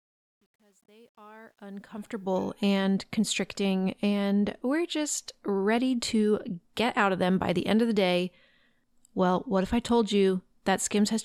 because they are uncomfortable and constricting, and we're just ready to get out of them by the end of the day. Well, what if I told you that Skims has